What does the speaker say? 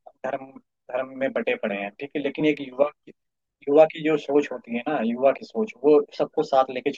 धर्म धर्म में बटे पड़े हैं ठीक है लेकिन एक युवा की- युवा की जो सोच होती है ना युवा की सोच वो सबको साथ लेके